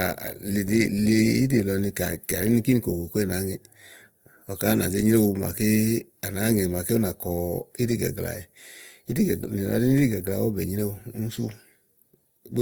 li ɖìli íɖì íɖìlɔ ni ka kayi ka ɖí kínì kòkòkò é nàá ŋeè. ɔwɔ ká nà zé nyréwu màa à nàáa ŋè màaké ú nà kɔ íɖìgaglawɛ. íɖìga nìlɔ ɖí íɖìgagla ówò bèe nyréwu kíni súówò bue